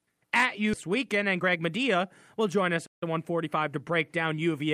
at UVA this weekend, and Greg Medea will join us at 145 to break down UVA.